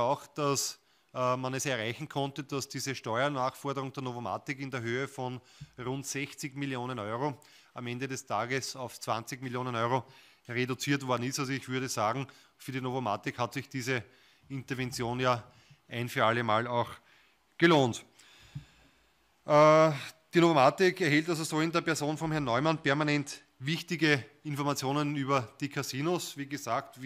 auch, dass äh, man es erreichen konnte, dass diese Steuernachforderung der Novomatic in der Höhe von rund 60 Millionen Euro am Ende des Tages auf 20 Millionen Euro reduziert worden ist. Also ich würde sagen, für die Novomatic hat sich diese Intervention ja ein für alle Mal auch gelohnt. Äh, die Novomatic erhält also so in der Person von Herrn Neumann permanent wichtige Informationen über die Casinos. Wie gesagt,